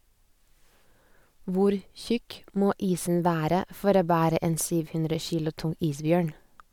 Hvor tjukk må isen være for å bære en 700 kilo tung isbjørn?